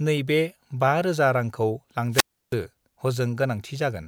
नैबे बा रेजा रांखौ लांदेरबावदो हजों गोनांथि जागोन